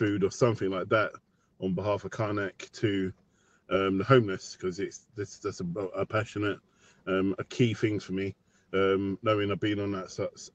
food or something like that on behalf of Karnak to um, the homeless because it's this that's a, a passionate, um, a key thing for me. Um, knowing I've been on that